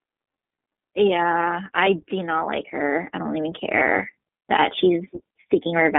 Yeah, I do not like her. I don't even care that she's seeking